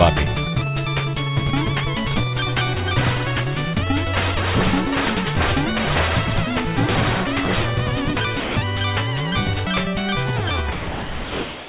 sloppy?